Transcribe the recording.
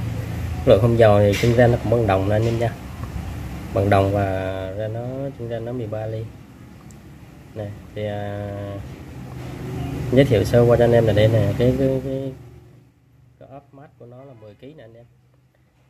lượng không dầu thì chân ra nó cũng bằng đồng anh em nha bằng đồng và ra nó chân ra nó 13 ly Nè, thì à, giới thiệu sơ qua cho anh em là đây nè cái cái cái, cái ốp mát của nó là 10 kg nè anh em